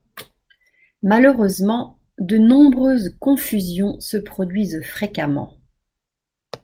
Malheureusement de nombreuses confusions se produisent fréquemment.